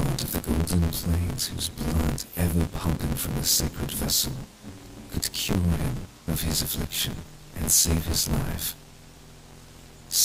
of the golden plains whose blood ever pumping from the sacred vessel could cure him of his affliction and save his life.